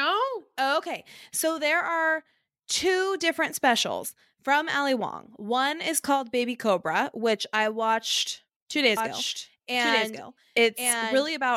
know. Okay. So there are two different specials from Ali Wong. One is called Baby Cobra, which I watched two days ago. And it's really about